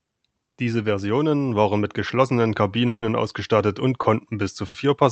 Diese Versionen waren mit geschlossenen Kabinen ausgestattet und konnten bis zu vier